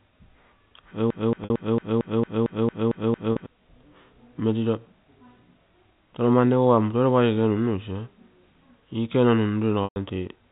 Egu egu mani regu toi lopa ikoge nunnusi ikoge nno nunnurilo nagai tee